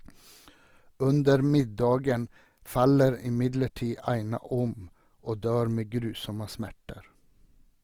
Under middagen faller imidlertid Aina om og dør med grusomme smerter.